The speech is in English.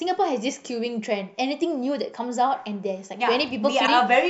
Singapore has this queuing trend anything new that come out and there is like twenty people queuing